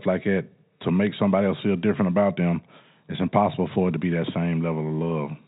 like that, to make somebody else feel different about them, it's impossible for it to be that same level of love